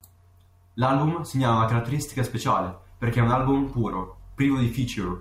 L'album segnala una caratteristica speciale perché è un album puro, privo di features.